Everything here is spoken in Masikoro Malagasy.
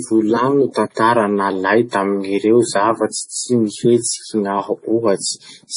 Ivolagno tantara nalay tamign'ireo zavatsy tsy mihetsiky gnaho. Ohatsy